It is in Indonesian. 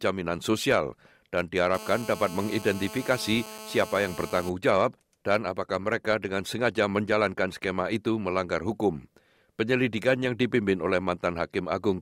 jaminan sosial dan diharapkan dapat mengidentifikasi siapa yang bertanggung jawab dan apakah mereka dengan sengaja menjalankan skema itu melanggar hukum. Penyelidikan yang dipimpin oleh mantan Hakim Agung